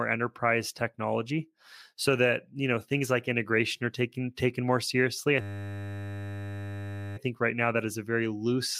enterprise technology so that you know things like integration are taken taken more seriously. I think right now that is a very loosely